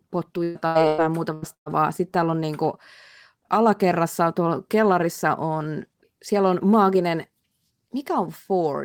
tai jotain muuta vastaavaa. Sitten täällä on niin kuin, alakerrassa, tuolla kellarissa on, siellä on maaginen, mikä on forge